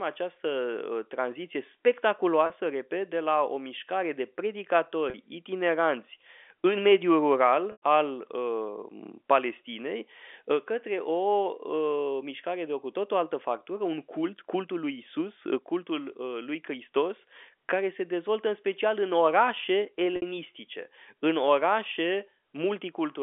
această tranziție spectaculoasă, repet, de la o mișcare de predicatori itineranți în mediul rural al uh, Palestinei uh, către o uh, mișcare de o cu tot o altă factură, un cult, cultul lui Isus, uh, cultul uh, lui Hristos, care se dezvoltă în special în orașe elenistice, în orașe multiculturale